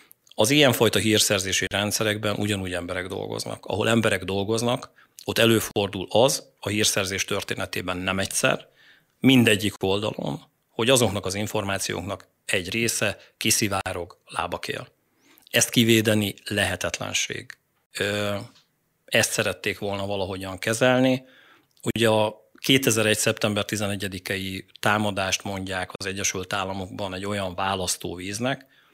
Az ilyenfajta hírszerzési rendszerekben ugyanúgy emberek dolgoznak. Ahol emberek dolgoznak, ott előfordul az, a hírszerzés történetében nem egyszer, mindegyik oldalon, hogy azoknak az információknak egy része kiszivárog lábakél. Ezt kivédeni lehetetlenség. Ezt szerették volna valahogyan kezelni. Ugye a 2001. szeptember 11-i támadást mondják az Egyesült Államokban egy olyan választóvíznek,